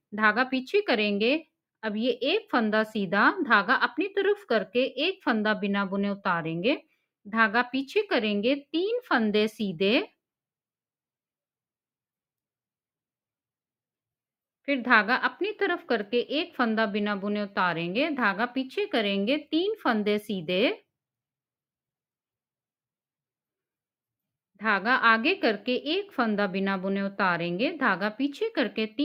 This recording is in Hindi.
धागा पीछे करेंगे अब ये एक फंदा सीधा धागा अपनी तरफ करके एक फंदा बिना बुने उतारेंगे धागा पीछे करेंगे तीन फंदे सीधे फिर धागा अपनी तरफ करके एक फंदा बिना बुने उतारेंगे धागा पीछे करेंगे तीन फंदे सीधे धागा आगे करके एक फंदा बिना बुने उतारेंगे धागा पीछे करके